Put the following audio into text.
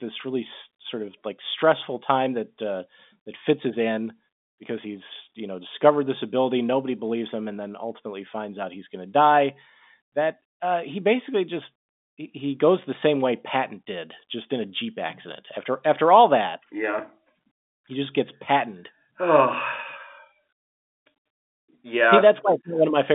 this really s- sort of like stressful time that uh, that Fitz is in because he's you know discovered this ability, nobody believes him, and then ultimately finds out he's going to die. That uh, he basically just he goes the same way Patton did, just in a jeep accident. After after all that, yeah, he just gets patented. Oh. Yeah. See, that's one of my